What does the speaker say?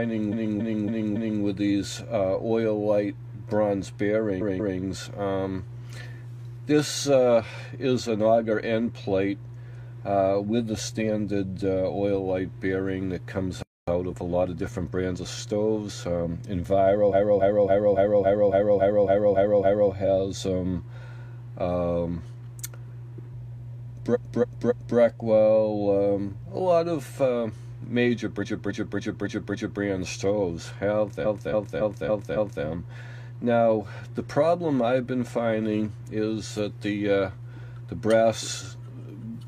finding with these uh, Oilite bronze bearings. Um, this uh, is an auger end plate uh, with the standard Oilite bearing that comes out of a lot of different brands of stoves. Um, Enviro has them. Um, Breckwell, um, a lot of uh, major brand stoves have them. Now, the problem I've been finding is that the uh, the brass